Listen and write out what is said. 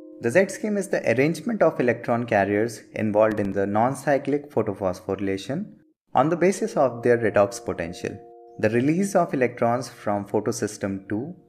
The Z scheme is the arrangement of electron carriers involved in the non cyclic photophosphorylation on the basis of their redox potential. The release of electrons from photosystem 2